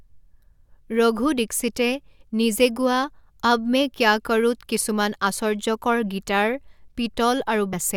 ৰঘু দীক্ষিতে নিজে গোৱা অব মে ক্যা কৰুত কিছুমান আশ্চৰ্য্যকৰ গীটাৰ পিতল আৰু আছে